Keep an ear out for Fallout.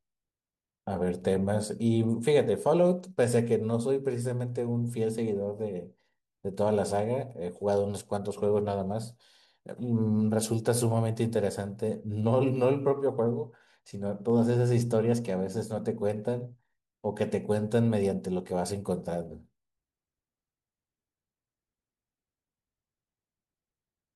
A ver, temas. Y fíjate, Fallout, pese a que no soy precisamente un fiel seguidor de, de toda la saga, he jugado unos cuantos juegos nada más, mm, resulta sumamente interesante, no, no el propio juego, sino todas esas historias que a veces no te cuentan o que te cuentan mediante lo que vas encontrando.